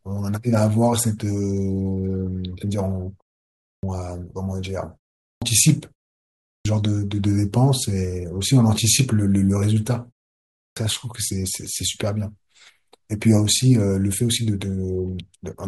on en arrive à avoir cette, euh, c'est-à-dire on, on, euh, comment dire, anticipe genre de, de, de dépenses et aussi on anticipe le, le, le résultat. ça, je trouve que c'est c'est- c'est super bien. Et puis il y a aussi euh, le fait aussi de, de, de- on